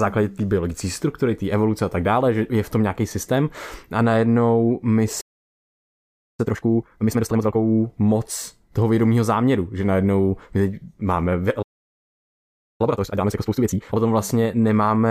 základě té biologické struktury, té evoluce a tak dále, že je v tom nějaký systém. A najednou my se trošku, my jsme dostali moc velkou moc toho vědomího záměru, že najednou máme laboratoř a děláme si jako spoustu věcí a potom vlastně nemáme,